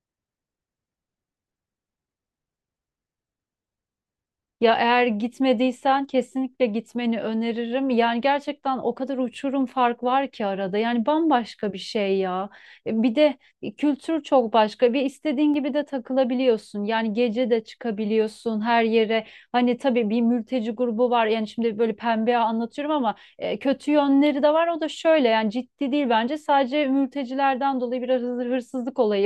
Ya eğer gitmediysen kesinlikle gitmeni öneririm. Yani gerçekten o kadar uçurum fark var ki arada. Yani bambaşka bir şey ya. E, Bir de kültür çok başka. Bir istediğin gibi de takılabiliyorsun. Yani gece de çıkabiliyorsun her yere. Hani tabii bir mülteci grubu var. Yani şimdi böyle pembe anlatıyorum ama e, kötü yönleri de var. O da şöyle yani ciddi değil bence. Sadece mültecilerden dolayı biraz hırsızlık olayı